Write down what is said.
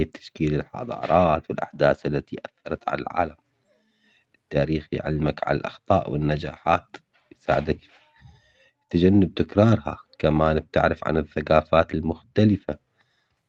تشكيل الحضارات والأحداث التي أثرت على العالم، التاريخ يعلمك على الأخطاء والنجاحات يساعدك تجنب تكرارها، كمان بتعرف عن الثقافات المختلفة